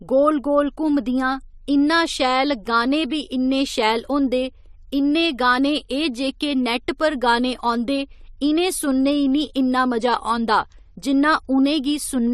गोल गोल घुमदियां इ'न्ना शैल गाने बी इ'न्नै शैल होंदे इ'न्ने गाने एह् जेह्‌के नेट पर गाने औंदे इ'नें सुनने ई निं इ'न्ना मजा औंदा जि'न्ना उ'नेंगी सुनने